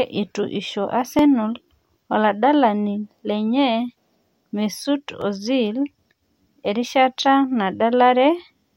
eitu isho asenal oladalani lenye Mesut Ozil erishata nadalare